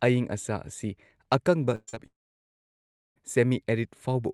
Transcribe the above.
ꯑꯏꯪ ꯑꯁꯥ ꯑꯁꯤ ꯑꯀꯪꯕ ꯁꯕ ꯁꯦꯃꯤ ꯑꯦꯔꯤꯗ ꯐꯥꯎꯕ